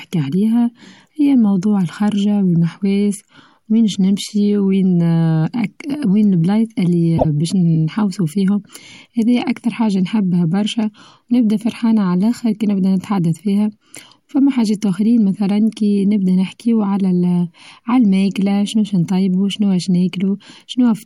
نحكي عليها هي موضوع الخرجة والمحواس وينيش نمشي وين-وين البلايت الي باش نحوصو فيهم، هذاي اكثر حاچة نحبها برشا ونبدا فرحانة على الاخر كنا بدنا نتحدث فيها، فما حاچة توخين مثلا كى نبدأ نحكي وعلى ال على المجلاش ويش نطيبو شنو واش ناكلو شنوا